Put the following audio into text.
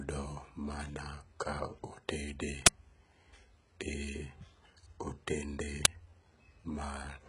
mana ka otede e otende